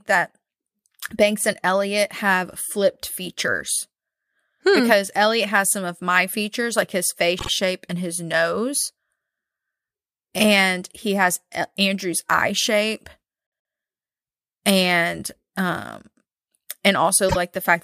that Banks and Elliot have flipped features. Hmm. Because Elliot has some of my features like his face shape and his nose. And he has eh, Andrew's eye shape and um and also like the fact